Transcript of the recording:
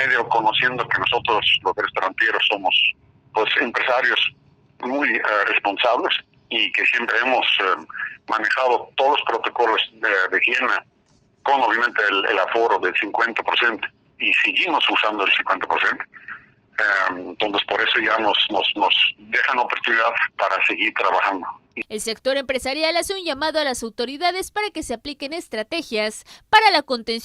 medio conociendo que nosotros los restauranteros somos pues empresarios muy eh, responsables y que siempre hemos eh, manejado todos los protocolos de, higiene con obviamente el, aforo del 50% y seguimos usando el 50%. Eh, entonces por eso ya nos, nos, nos dejan oportunidad para seguir trabajando. El sector empresarial hace un llamado a las autoridades para que se apliquen estrategias para la contención